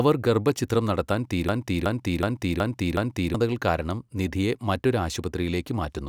അവർ ഗർഭച്ഛിദ്രം നടത്താൻ തീരുമാനിക്കുന്നു, സങ്കീർണതകൾ കാരണം നിധിയെ മറ്റൊരു ആശുപത്രിയിലേക്ക് മാറ്റുന്നു.